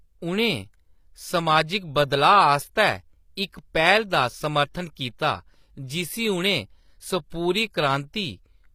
उʼनें समाजिक बदलाऽ आस्तै इक पैह्‌ल दा समर्थन कीता जिसी उʼनें सपूरी क्रांति,